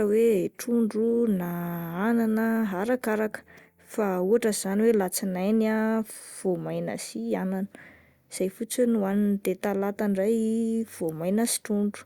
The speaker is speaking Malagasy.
hoe trondro na anana arakaraka fa ohatra izany hoe alatsinainy ah voamaina sy anana izay fotsiny no hoanina, de talata indray voamaina sy trondro,